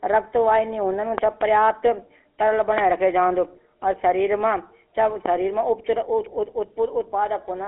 रक्तवाहिनियां थै तरल बणै रखदना जु शरीर मा उत्पादक